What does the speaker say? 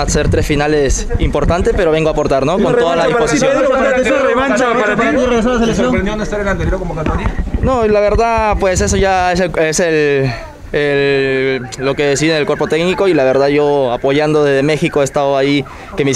a ser tres finales importantes, pero vengo a aportar, ¿no? Con toda la disposición. ¿Para ti revancha para ti? no la No, la verdad, pues eso ya es el el, lo que decide el cuerpo técnico y la verdad yo apoyando desde México he estado ahí, que mi